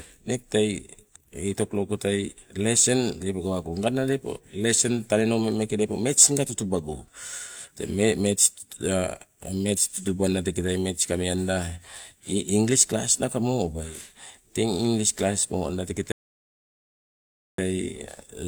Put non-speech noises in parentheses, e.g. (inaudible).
teng teketai eight o klock go tai nganna lesen lepo gawako, nganna lepo lesen taneno ummeng meeke lepo maths singa tutubago. Teng maths (hesitation) maths tutubanda teketai maths kame anda english class mo abai, teng english class moanda teketai